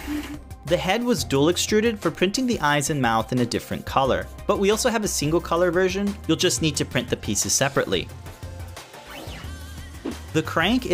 The head was dual extruded for printing the eyes and mouth in a different color, but we also have a single color version, you'll just need to print the pieces separately. The crank